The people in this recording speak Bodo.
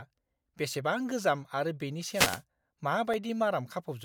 बेसेबां गोजाम आरो बेनि चेनआ माबायदि माराम खाफबजोबनाय!